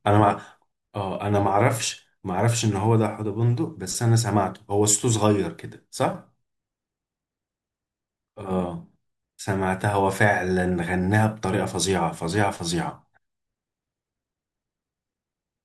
انا اه انا معرفش معرفش ان هو ده حوض بندق بس انا سمعته هو صوته صغير كده صح اه سمعتها هو فعلا غناها بطريقه فظيعه فظيعه فظيعه